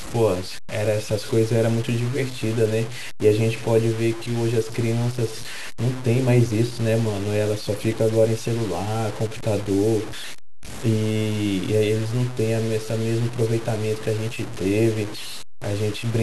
Pô, era essas coisas era muito divertida, né? E a gente pode ver que hoje as crianças não têm mais isso, né, mano? Elas só ficam agora em celular, computador, e, e aí eles não têm a, esse mesmo aproveitamento que a gente teve. A gente